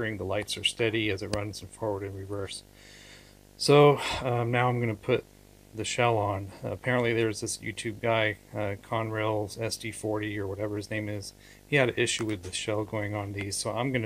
The lights are steady as it runs in forward and reverse. So um, now I'm going to put the shell on. Uh, apparently there's this YouTube guy, uh, Conrail's SD40 or whatever his name is. He had an issue with the shell going on these, so I'm going